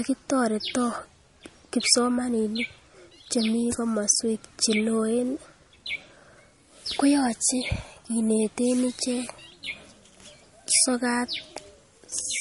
Olekitoretoo kipsomaninik chemii komoswek cheloen ih koyoche kineten ichek sokat